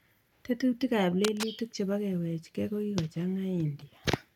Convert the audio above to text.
tetutik ab lelutik chebo kewech ge kokikochang'a India.